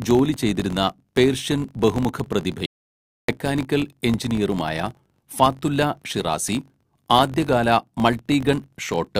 ജോലി ചെയ്തിരുന്ന പേർഷ്യൻ ബഹുമുഖപ്രതിഭയും മെക്കാനിക്കൽ എഞ്ചിനീയറുമായ ഫാത്തുല്ല ഷിറാസി ആദ്യകാല മൾട്ടിഗൺ ഷോട്ട്